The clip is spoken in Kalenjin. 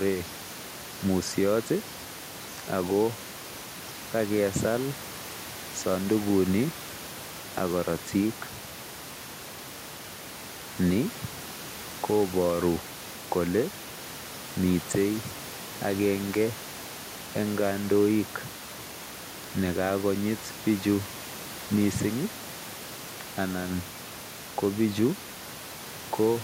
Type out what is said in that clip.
musyot ako kakesal sandukut Ni ak Karatik ako Ni kobaru Kole mitei agenge en kandoik nekakonyit bichu mising anan kobichubkokakongetyo